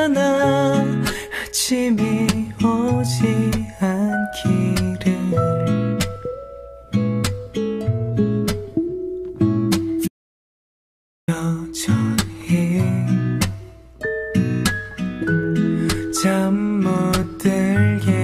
아침이 오지 않기를 여전히 잠 못 들게